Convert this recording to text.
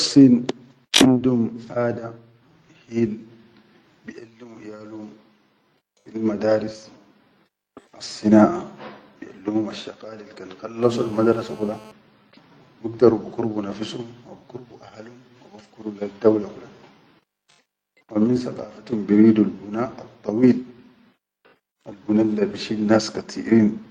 Dawlatassin indum aadahil biʼellumu iyalum fil madaris assinaʼa, biʼellumum asshaqalil kan khallasol madarasa kula bigdaru bikurbu nafisum wa bikurbu ahalum wa bifkuru leddawla kula, wa min saqafitum biridul buna addaweel albuna alla bishil nas kateerin